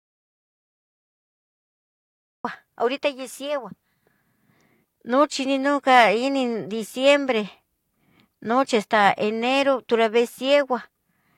horita ya sieua nochi ninunca inin diciembre, nochi hasta enero toravia sieua,